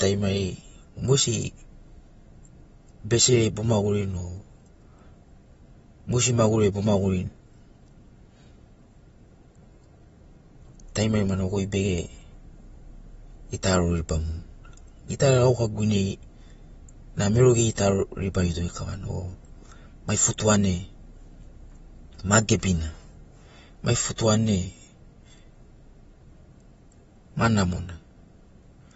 tarimari mogesiri beseri ai omagurini o mogesi maguriri ai bo magurini tarimarimana goi bege gita aroribamuni. Gita gera gunerina mero ge gita aroribarito. goi kavana o mai futua ne ma gebina. mai futua ne ma namona